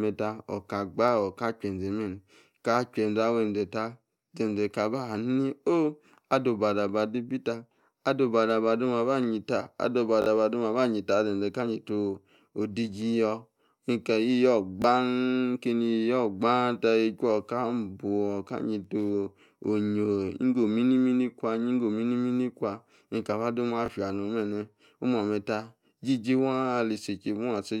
ka chu e̱nze̱ awa enze ta ba aha ni ada obada bada.